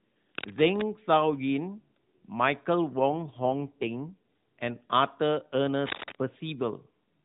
Zeng Shouyin Michael Wong Hong Teng and Arthur Ernest Percival